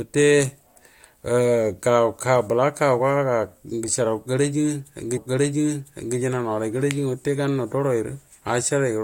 wate ga kan bəla kagawa gəcəarau garaji ngwa gəji na law gara ji yannaw duwar ayro acəar guoro